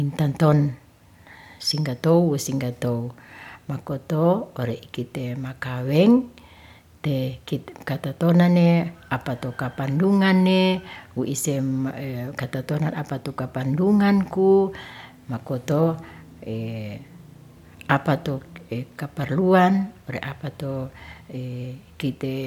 mangintanton, singgatow wasinggatow, makoto ore' kite makaweng te katatonan ne apato kapandungan ne wo ise katatonan apatu kapandunganku makoto apatu kaparluan ore' apato kite